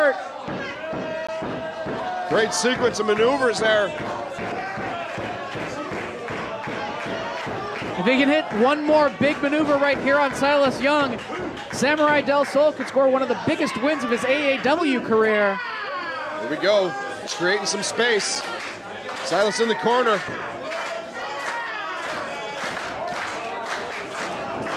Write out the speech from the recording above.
Great sequence of maneuvers there. If he can hit one more big maneuver right here on Silas Young, Samuray Del Sol could score one of the biggest wins of his AAW career. Here we go. He's creating some space. Silas in the corner.